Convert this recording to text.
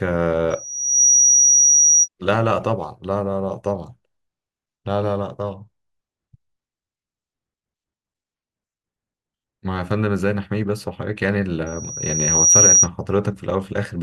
آه، لا لا طبعا لا لا لا طبعا لا لا لا طبعا ما يا فندم ازاي نحميه بس وحضرتك يعني ال... يعني هو اتسرقت من حضرتك في الأول وفي الآخر